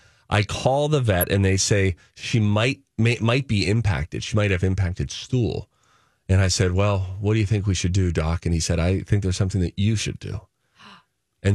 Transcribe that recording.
I call the vet and they say she might may, might be impacted. She might have impacted stool. And I said, "Well, what do you think we should do, doc?" And he said, "I think there's something that you should do." And